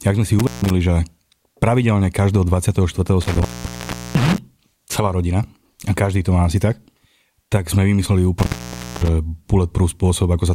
jak sme si uvedomili, že pravidelne každého 24. celá rodina, a každý to má asi tak, tak sme vymysleli úplný akože bulletproof spôsob, ako sa